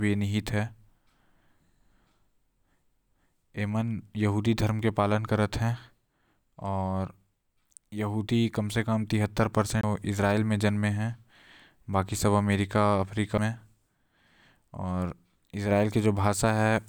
यहूदी धर्म के पालन करते।